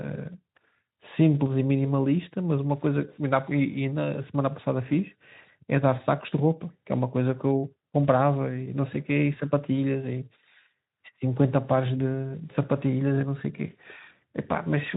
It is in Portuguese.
simples e minimalista, mas uma coisa que ainda, há- e, e na semana passada fiz é dar sacos de roupa, que é uma coisa que eu comprava e não sei o quê, e sapatilhas, e 50 pares de, de sapatilhas e não sei o quê. Epá, mas se